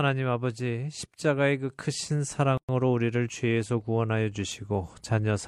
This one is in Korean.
하나님 아버지, 십자가의 그 크신 사랑으로 우리를 죄에서 구원하여 주시고 자녀